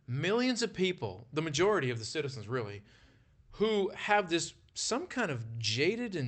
millions of people, the majority of the citizens, really, who have this some kind of jaded and